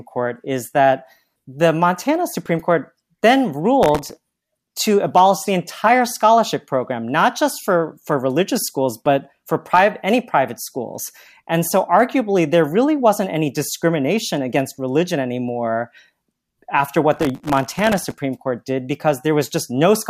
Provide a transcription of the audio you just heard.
Court is that the Montana Supreme Court then ruled to abolish the entire scholarship program, not just for, for religious schools, but for private, any private schools. And so, arguably, there really wasn't any discrimination against religion anymore after what the Montana Supreme Court did, because there was just no